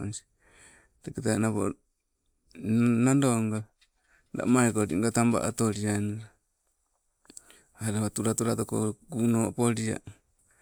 otonis. Teketai napo nne nandonga lamaikolinnga taba otoliaina, alewa tulatulatoko kono polia,